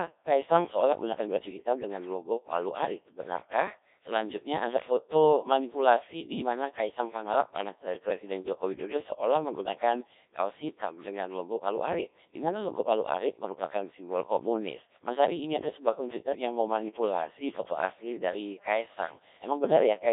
Kaisang seolah gunakan baju hitam dengan logo Palu Arit. Benarkah? Selanjutnya ada foto manipulasi di mana Kaisang Pangarap anak dari Presiden Joko Widodo seolah menggunakan kaos hitam dengan logo Palu Arit, di mana logo Palu Arit merupakan simbol komunis. Mas Ari, ini ada sebuah akun Twitter yang memanipulasi foto asli dari Kaisang. Emang benar ya